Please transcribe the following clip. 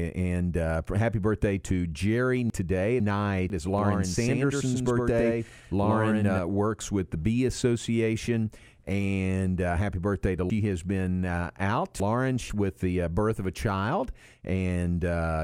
and uh, happy birthday to Jerry Nye today. It is Lauren Sanderson's birthday. Lauren uh, works with the Bee Association and uh, happy birthday to Lauren. She has been uh, out with the uh, birth of a child and uh,